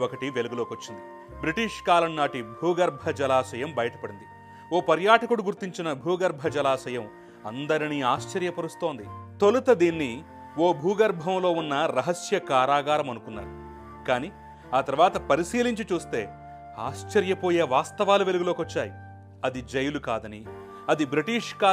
ఒకటి వెలుగులోకి వచ్చింది బ్రిటిష్ కాలం నాటి భూగర్భ జలాశయం బయటపడింది ఓ పర్యాటకుడు గుర్తించిన భూగర్భ జలాశయం అందరినీ ఆశ్చర్యపరుస్తోంది తొలుత దీన్ని ఓ భూగర్భంలో ఉన్న రహస్య కారాగారం అనుకున్నారు కానీ ఆ తర్వాత పరిశీలించి చూస్తే ఆశ్చర్యపోయే వాస్తవాలు వెలుగులోకొచ్చాయి అది జైలు కాదని అది బ్రిటిష్